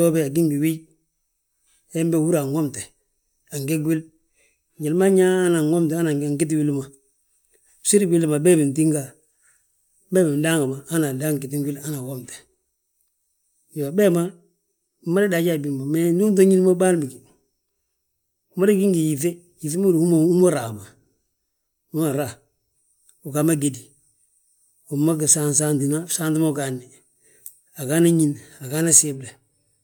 be agí ngi wiy, hembe uhúri yaa anwomte, angeg wil, njali ma nyaa angeg wil angiti wili ma. Bsiri billi ma, bee bi ntínga, bee bi ndaangi ma hana adan gitini wil, hana awomte. Iyoo, bee ma, mmada daaja a bi ma, mee ndi unto ñín mo bâan bége, umada gí ngi yíŧe, yíŧi ma húri yaa hú ma, hú mee raama, uman raa. Ugaa ma gédi, uma gan sansaantina, fsaanti ma ugaadni, agaana ñín, agaana siimle.